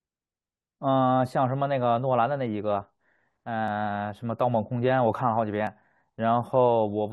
嗯、呃像什么那个诺兰的那几个，嗯、什么《盗梦空间》，我看了好几遍。然后我唯